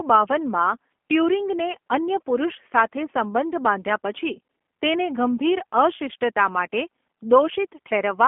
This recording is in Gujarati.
બાવનમાં, ટ્યુરિંગને અન્ય પુરુષ સાથે સંબંધ બાંધ્યા પછી, તેને ગંભીર અશિષ્ટતા માટે દોષિત ઠેરવવામાં